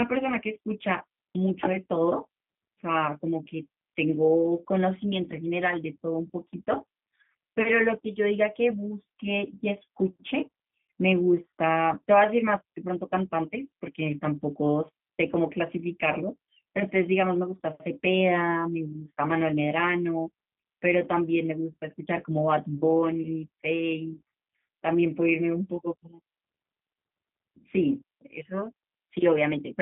una persona que escucha mucho de todo, o sea, como que tengo conocimiento general de todo un poquito Pero lo que yo diga que busque y escuche, me gusta, te voy a decir más de pronto cantantes, porque tampoco sé cómo clasificarlo, pero entonces digamos me gusta Cepeda, me gusta Manuel Medrano, pero también me gusta escuchar como Bad Bunny, Feid, también puedo irme un poco como, sí, eso sí, obviamente,